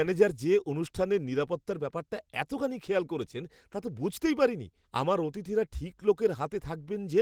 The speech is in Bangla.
ম্যানেজার যে অনুষ্ঠানের নিরাপত্তার ব্যাপারটা এতখানি খেয়াল করেছেন তা তো বুঝতেই পারিনি! আমার অতিথিরা ঠিক লোকের হাতে থাকবেন